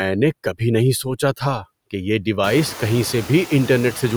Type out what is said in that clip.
نے کبھی نہیں سوچا تھا کہ یہ ڈیوائس کہیں سے بھی انٹرنیٹ سے جڑ